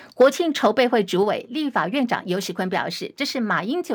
国庆筹备会主委立法院长尤锡坤表示，这是马英九